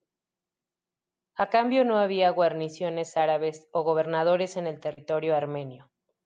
A cambio no había guarniciones árabes o gobernadores en el territorio armenio.